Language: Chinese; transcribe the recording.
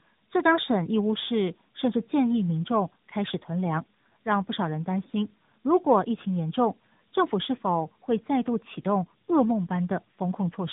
浙江省义乌市甚至建议民众开始囤粮，让不少人担心，如果疫情严重，政府是否会再度启动噩梦般的封控措